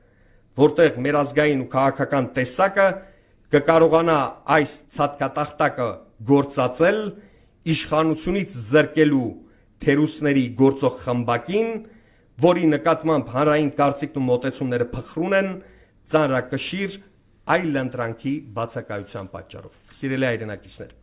որտեղ մեր ազգային ու քաղաքական տեսակը կկարողանա այս ցածկատախտակը գործածել իշխանությունից զրկելու թերուսների գործող խմբակին որի նկատմամբ հանրային կարծիքն ու մտեցումները փխրուն են ծանրակշիռ այլ ընտրանքի բացակայության պատճառով։ Սիրելի հայրենակիցներ,